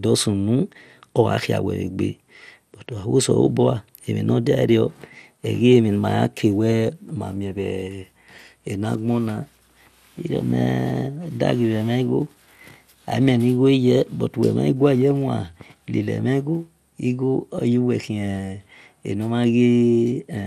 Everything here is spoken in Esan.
dor sunu ogha khawe bhe gbe ahuoselo bua emhi nor diarior eghi emhi ni ma yan kie wel ma mie bhe enagbona iruo meh daghe bhe mhen ghi amie ni gho ye but wel gha mhan ghi gua ye wan khian bhe mhen kho okhi yu wel khi omhan nor mhan khi